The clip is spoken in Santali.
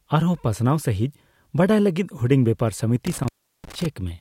ᱟᱨᱦᱚᱸ ᱯᱟᱥᱱᱟᱣ ᱥᱟᱹᱦᱤᱡᱽ ᱵᱟᱲᱟᱭ ᱞᱟᱹᱜᱤᱫ ᱦᱩᱰᱤᱧ ᱵᱮᱯᱟᱨ ᱥᱚᱢᱤᱛᱤ ᱪᱮᱠ ᱢᱮ ᱾